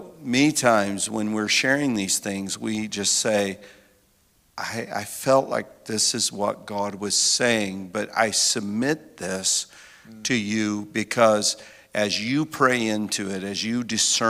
many times when we're sharing these things, we just say, I, I felt like this is what God was saying, but I submit this mm. to you because – as you pray into it, as you discern